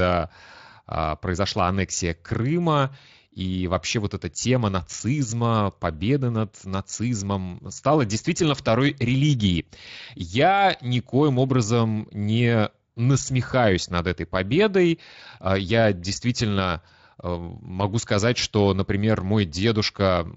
когда а, произошла аннексия Крыма, и вообще вот эта тема нацизма, победы над нацизмом стала действительно второй религией. Я никоим образом не насмехаюсь над этой победой. А, я действительно а, могу сказать, что, например, мой дедушка